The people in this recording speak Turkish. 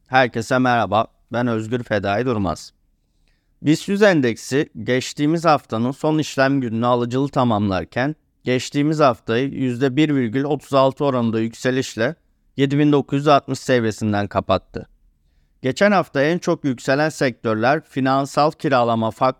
herkese merhaba. Ben Özgür Fedai Durmaz. BIST endeksi geçtiğimiz haftanın son işlem gününü alıcılı tamamlarken geçtiğimiz haftayı %1,36 oranında yükselişle 7960 seviyesinden kapattı. Geçen hafta en çok yükselen sektörler finansal kiralama,